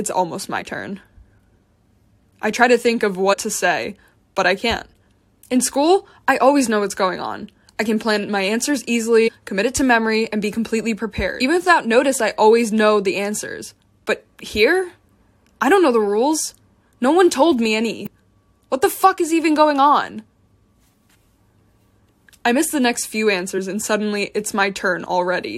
it's almost my turn. I try to think of what to say, but I can't. In school, I always know what's going on. I can plan my answers easily, commit it to memory, and be completely prepared. Even without notice, I always know the answers. But here? I don't know the rules. No one told me any. What the fuck is even going on? I miss the next few answers, and suddenly it's my turn already.